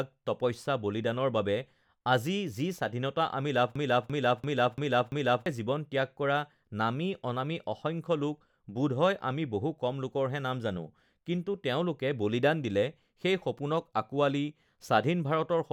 তপস্যা, বলিদানৰ বাবে আজি যি স্বাধীনতা আমি লাভ জীৱন ত্যাগ কৰা নামী অনামী, অসংখ্য লোক, বোধহয় আমি বহু কম লোকৰহে নাম জানো.কিন্তু তেওঁলোকে বলিদান দিলে সেই সপোনক আঁকোৱালি, স্বাধীন ভাৰতৰ